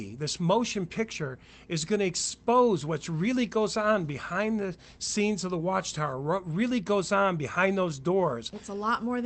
this motion picture, is going to expose what really goes on behind the scenes of the Watchtower. What really goes on behind those doors. It's a lot more